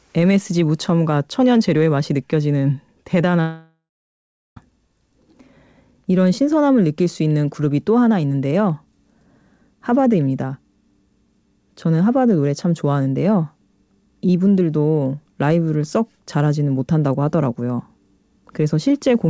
MSG 무첨과 천연 재료의 맛이 느껴지는 대단한 이런 신선함을 느낄 수 있는 그룹이 또 하나 있는데요. 하바드입니다. 저는 하바드 노래 참 좋아하는데요. 이분들도 라이브를 썩 잘하지는 못한다고 하더라고요. 그래서 실제